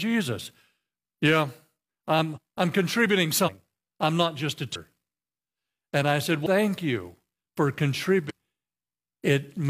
Jesus. Yeah, I'm, I'm contributing something. I'm not just a taker. And I said, thank you for contributing. It